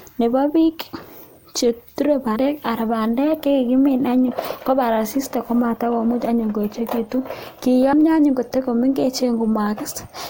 nebo pik che Ture pandek ara pandeek che ki kimin anyun kobara asista kumatakomuch koechekiti koyamnya anyun kotakomengechem ko mages